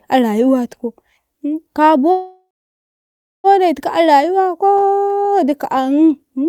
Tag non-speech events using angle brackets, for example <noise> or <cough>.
arayuwa tuko <hesitation> ka bone tiko arayuwako dika an